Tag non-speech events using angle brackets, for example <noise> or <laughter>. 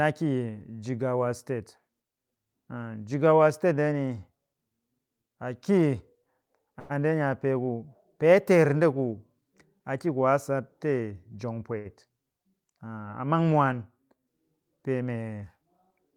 naa ki yi jigawa state. <hesitation> jigawa state ndeeni, a ki a ndeeni a pee ku, pee teer nde ku a ki ku a sat te jong pwet. A mang mwaan pee mee